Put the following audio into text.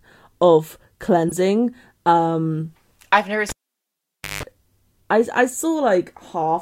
of cleansing. Um, I've never I, I saw like half